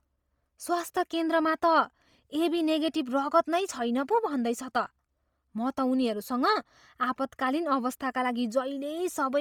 स्वास्थ्य केन्द्रमा त एबी निगेटिभ रगत नै छैन पो भन्दैछ त। म त उनीहरूसँग आपत्कालीन अवस्थाका लागि जहिल्यै सबै